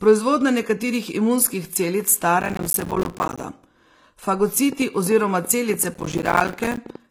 Proizvodnja nekaterih imunskih celic s staranjem vse bolj upada, fagociti oziroma celice požiralke